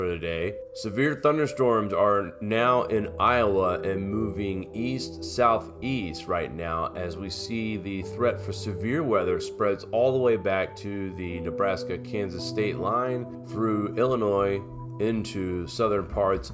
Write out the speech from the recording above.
for today. Severe thunderstorms are now in Iowa and moving east southeast right now as we see the threat for severe weather spreads all the way back to the Nebraska Kansas state line through Illinois into southern parts